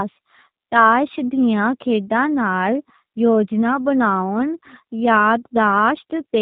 ٹاش دیاں کھیل نال یوجنا بناؤن، یادداشت تے